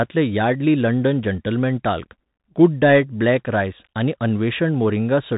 Yardley London gentleman talc, good diet black rice आनी अन्वेषण moringa